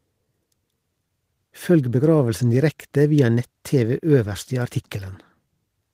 Følg begravelsen direkte via nett-tv øverst i artikkelen.